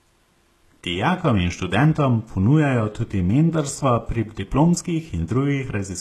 Dijakom in študentom ponujajo tudi mentorstvo pri diplomskih in drugih